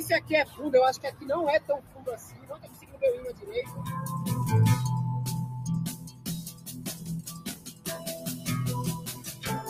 se aqui é fundo, eu acho que aqui não é tão fundo assim. Não tô conseguindo ver o Uima direito.